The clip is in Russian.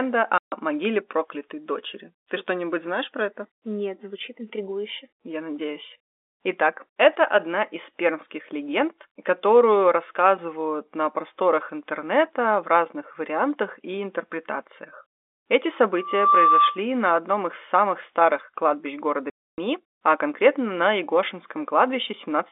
о могиле проклятой дочери. Ты что-нибудь знаешь про это? Нет, звучит интригующе. Я надеюсь. Итак, это одна из пермских легенд, которую рассказывают на просторах интернета в разных вариантах и интерпретациях. Эти события произошли на одном из самых старых кладбищ города Перми, а конкретно на Егошинском кладбище 17